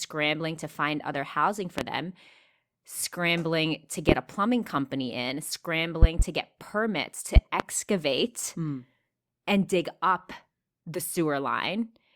scrambling to find other housing for them, scrambling to get a plumbing company in, scrambling to get permits to excavate mm. and dig up the sewer line,